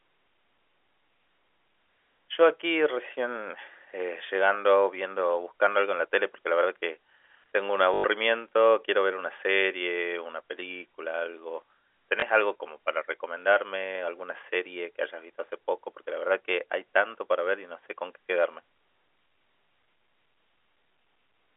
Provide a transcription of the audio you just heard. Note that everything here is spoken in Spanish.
Yo aquí recién eh, llegando, viendo, buscando algo en la tele, porque la verdad que tengo un aburrimiento, quiero ver una serie, una película, algo. ¿Tenés algo como para recomendarme? ¿Alguna serie que hayas visto hace poco? Porque la verdad que hay tanto para ver y no sé con qué quedarme.